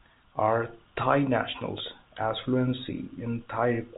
are Thai nationals, as fluency in Thai